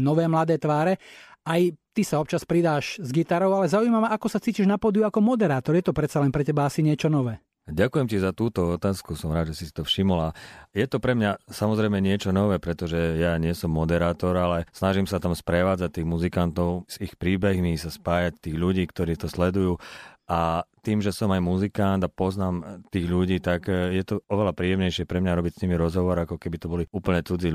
nové mladé tváre. Aj ty sa občas pridáš s gitarou, ale zaujímavé, ako sa cítiš na pódiu ako moderátor. Je to predsa len pre teba asi niečo nové. Ďakujem ti za túto otázku, som rád, že si to všimla. Je to pre mňa samozrejme niečo nové, pretože ja nie som moderátor, ale snažím sa tam sprevádzať tých muzikantov s ich príbehmi, sa spájať tých ľudí, ktorí to sledujú. A tým, že som aj muzikant a poznám eh, tých ľudí, tak eh, je to oveľa príjemnejšie pre mňa robiť s nimi rozhovor, ako keby to boli úplne cudzí